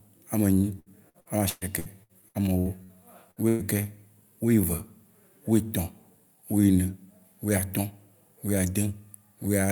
ame enyi, ame ashi ɖekɛ, ame wó, wuiɖeke, wuieve, wuietɔ̃, wuiene, wuiatɔ̃, wuiede, wuiadre,